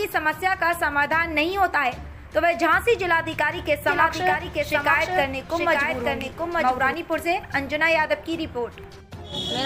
समस्या का समाधान नहीं होता है तो वह झांसी जिलाधिकारी के समक्ष शिकायत करने को मजबूर होंगी मऊरानीपुर से अंजना यादव की रिपोर्ट मेरा